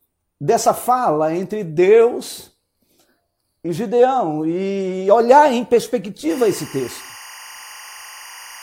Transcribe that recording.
dessa fala entre Deus e Gideão e olhar em perspectiva esse texto.